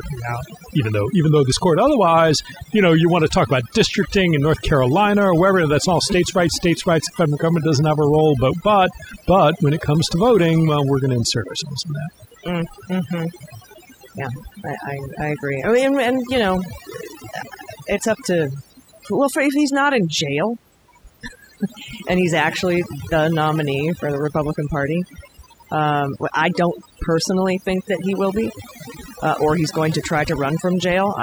out even though even though this court otherwise, you know, you want to talk about districting in North Carolina or wherever that's all states' rights, states' rights, the federal government doesn't have a role, but but but when it comes to voting, well, we're going to insert ourselves in that. Mm, hmm Yeah, I, I, I agree. I mean, and, and you know, it's up to well, for, if he's not in jail, and he's actually the nominee for the Republican Party, um, I don't personally think that he will be uh, or he's going to try to run from jail.